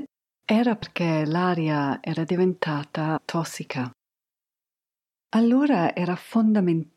era perché l'aria era diventata tossica. Allora era fondamentale